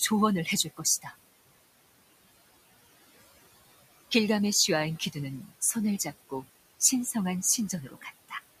조언을 해줄 것이다. 길가메시와 엔키두는 손을 잡고 신성한 신전으로 갔다.